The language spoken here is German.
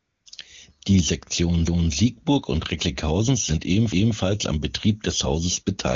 Die Sektionen Siegburg und Recklinghausen sind ebenfalls am Betrieb des Hauses